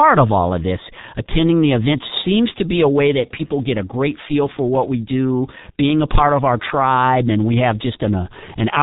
part of all of this attending the events seems to be a way that people get a great feel for what we do being a part of our tribe and we have just an, uh, an